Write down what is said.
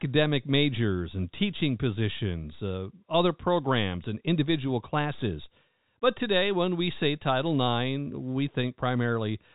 academic majors and teaching positions, uh, other programs, and individual classes. But today, when we say Title IX, we think primarily